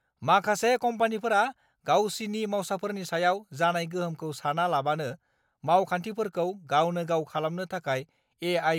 माखासे कम्पानिफोरा गावसिनि मावसाफोरनि सायाव जानाय गोहोमखौ सानालाबानो मावखान्थिफोरखौ गावनो-गाव खालामनो थाखाय ए.आइ.खौ